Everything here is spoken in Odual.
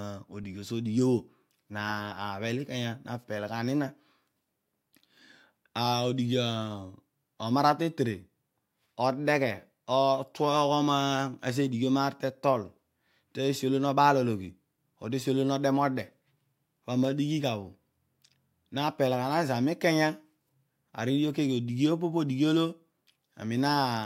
fighi abhe, so odigh obhabhe na bhel na pel gha na odighi amara tetere coeghe otuoghomezo edighomarr te tol te esi olo nebaal eleghi or te esilo node mode̱ bha mi na dighi gha bho na pel gha ni, zami mikanya araar obho lidigui laeghe odighi opo tho po dighi olo jami